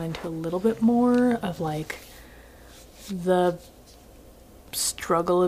into a little bit more of like the struggle